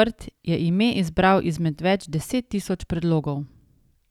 vrt je ime izbral izmed več deset tisoč predlogov.